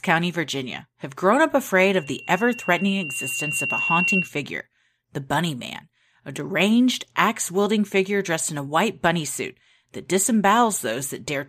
County, Virginia have grown up afraid of the ever threatening existence of a haunting figure, the Bunny Man, a deranged, axe wielding figure dressed in a white bunny suit that disembowels those that dare